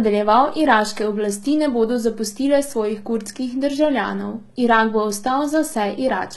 nadaljeval, iraške oblasti ne bodo zapustile svojih kurdskih državljanov: "Irak bo ostal za vse Iračane.